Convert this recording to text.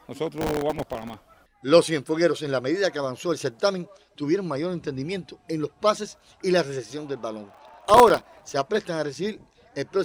Nosotros vamos para más. Los cienfuegueros, en la medida que avanzó el certamen, tuvieron mayor entendimiento en los pases y la recepción del balón. Ahora se aprestan a recibir el